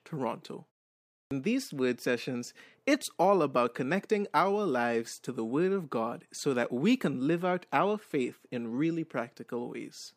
Toronto. In these Word Sessions, it's all about connecting our lives to the Word of God so that we can live out our faith in really practical ways.